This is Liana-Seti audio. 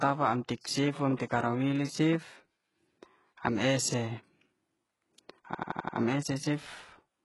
wak'ta fa am tek siefu te ka'ra wii'li cef am ese. am ese cef